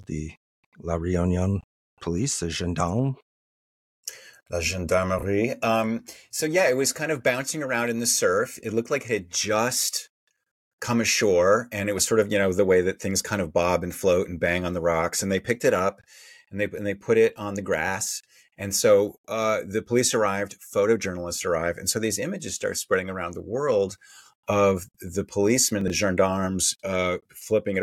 the La Réunion police, the gendarme, La Gendarmerie. Um, so yeah, it was kind of bouncing around in the surf. It looked like it had just come ashore and it was sort of you know the way that things kind of bob and float and bang on the rocks and they picked it up and they and they put it on the grass and so uh, the police arrived photojournalists arrived and so these images start spreading around the world of the policemen the gendarmes uh, flipping it